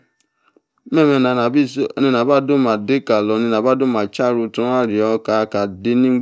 mermer ni-na aba oh-ma adekolor memer, nena aba-oh ma, achire, utie, oh, arrie ka, ade, ogbate